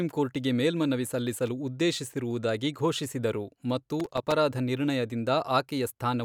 ಕೋರ್ಟಿಗೆ ಮೇಲ್ಮನವಿ ಸಲ್ಲಿಸಲು ಉದ್ದೇಶಿಸಿರುವುದಾಗಿ ಘೋಷಿಸಿದರು ಮತ್ತು ಅಪರಾಧ ನಿರ್ಣಯದಿಂದ ಆಕೆಯ ಸ್ಥಾನವು